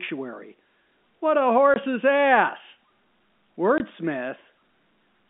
sanctuary. What a horse's ass! Wordsmith